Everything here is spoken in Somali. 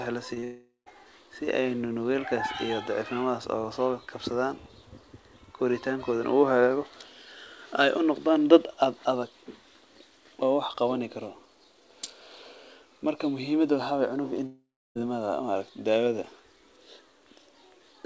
lasiiyo, si aay nugeelkaas iyo daciif nimadaas ooga soo kabsadaan, koritaan kooda uu hagaago, aay unoqdaan dad adadag, oo wax qabani karo, marka muhiimada waxaa waye cunuga in daawada.